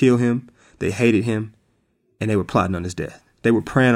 kill him. They hated him, and they were plotting on his death. They were praying on